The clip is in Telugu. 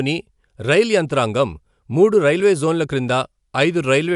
రైల్ యంత్రాంగం మూడు రైల్వే జోన్ల క్రింద ఐదు రైల్వే